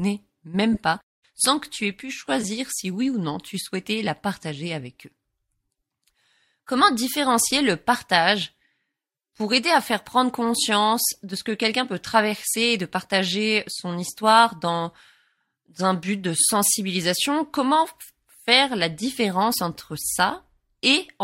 même pas, sans que tu aies pu choisir si oui ou non tu souhaitais la partager avec eux Comment différencier le partage pour aider à faire prendre conscience de ce que quelqu'un peut traverser et de partager son histoire dans un but de sensibilisation, comment faire la différence entre ça et